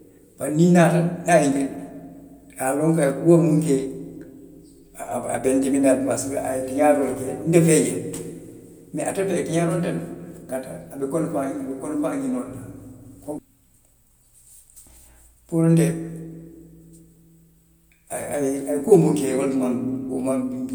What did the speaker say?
bari niŋ n naata niŋ a ye n je a ye a loŋ a ye kuo miŋ ke, a be n dimiŋ na le pasiko a ye tiñaaroo le ke nte fee, bari ate fee tiñaaroo nteŋ de kaatu a be kono faa ñiŋo la, puru nte a ye kuo miŋ ke wo le maŋ